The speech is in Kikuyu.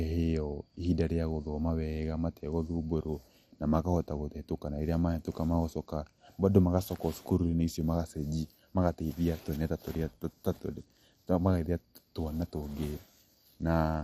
ihinda rĩa gũthoma wega mategũthumburwo na makahota kũhetũka na rĩrĩa mahetũka magacoka bado magacoka o cukuru-inĩ icio magacenjia, magateithia twana tũngĩ na